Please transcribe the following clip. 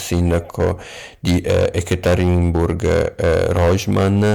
sindaco di eh, Ekaterinburg eh, Rojman,